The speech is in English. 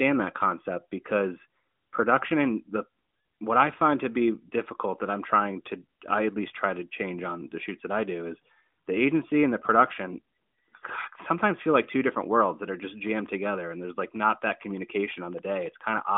that concept because production and the what I find to be difficult that I'm trying to, I at least try to change on the shoots that I do is the agency and the production sometimes feel like two different worlds that are just jammed together and there's like not that communication on the day it's kind of